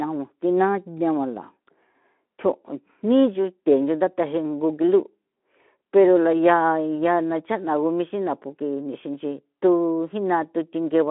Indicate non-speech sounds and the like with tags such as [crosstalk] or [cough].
nagua thi na negua la tjo nii ncho the ncho ntha thajengo ngilu' pero la ya yana cha'na g [hesitation] ixina porque nixinxi thu jina thu thinge ba